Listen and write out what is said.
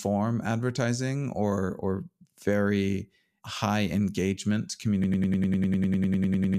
form advertising or, or very high engagement communication. And